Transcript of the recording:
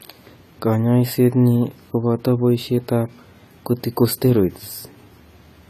Kanyoiset nyi koboto boishetab corticosteroids